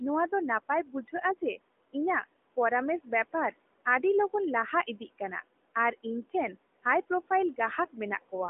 ᱱᱚᱶᱟ ᱫᱚ ᱱᱟᱯᱟᱭ ᱵᱩᱡᱷᱟᱹᱜᱼᱟ ᱡᱮ ᱤᱧᱟᱹᱜ ᱯᱚᱨᱟᱢᱚᱥ ᱵᱮᱯᱟᱨ ᱟᱹᱰᱤ ᱞᱚᱜᱚᱱ ᱞᱟᱦᱟ ᱤᱫᱤᱜ ᱠᱟᱱᱟ ᱟᱨ ᱤᱧ ᱴᱷᱮᱱ ᱦᱟᱭᱼᱯᱨᱳᱯᱷᱟᱭᱤᱞ ᱜᱟᱦᱟᱠ ᱢᱮᱱᱟᱜ ᱠᱚᱣᱟ